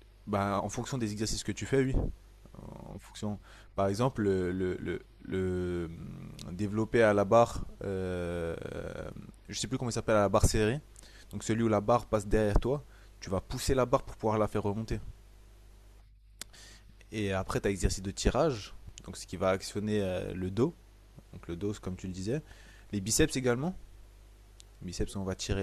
bah, en fonction des exercices que tu fais, oui. En fonction, par exemple, le, le, le- le, hum, développer à la barre, euh, je sais plus comment il s'appelle, à la barre serrée. Donc celui où la barre passe derrière toi, tu vas pousser la barre pour pouvoir la faire remonter. Et après, tu as l'exercice de tirage, donc ce qui va actionner euh, le dos donc le dos comme tu le disais. Les biceps également, les biceps on va